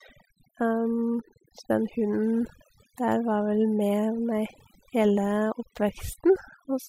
Så den hunden der var vel med meg hele oppveksten, og